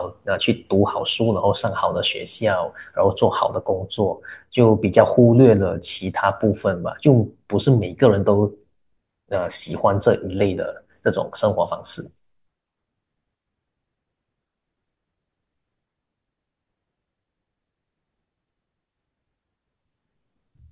呃去读好书，然后上好的学校，然后做好的工作，就比较忽略了其他部分吧，就不是每个人都呃喜欢这一类的这种生活方式。